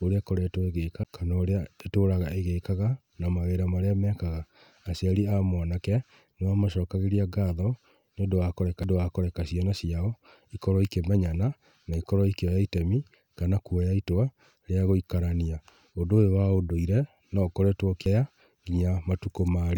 ũrĩa ĩkoretwo ĩgĩka, kana ũrĩa ĩtũraga ĩgĩka na mawĩra marĩa mekaga. Aciari a mwanake nĩ mamacokagĩria ngatho nĩ kũreka ciana ciao ikorwo ikĩmenyana na ikorwo ikĩoya itemi kana itwa rĩa gũikarania. Ũndũ ũyũ wa ũndũire no ũkoretwo ũkĩenderea nginya matukũ ma